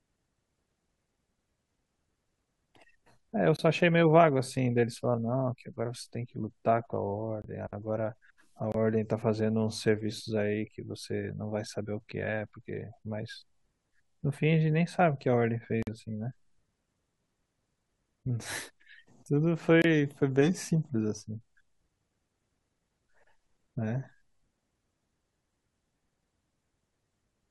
É, eu só achei meio vago assim, deles falando, não, que agora você tem que lutar com a ordem, agora a ordem tá fazendo uns serviços aí que você não vai saber o que é, porque. Mas no fim a gente nem sabe o que a ordem fez, assim, né? Tudo foi, foi bem simples, assim, né?